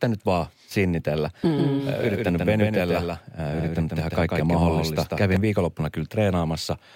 yrittänyt vaan sinnitellä, mm. Äh, yrittänyt venytellä, äh, yrittänyt tehdä kaikkea mahdollista. Kävin viikonloppuna kyllä treenaamassa.